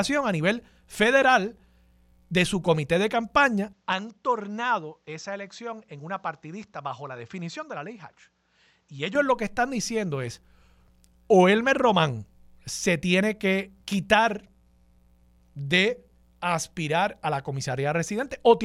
a nivel federal, de su comité de campaña han tornado esa elección en una partidista bajo la definición de la ley Hatch. Y ellos lo que están diciendo es, o Elmer Román se tiene que quitar de aspirar a la comisaría residente o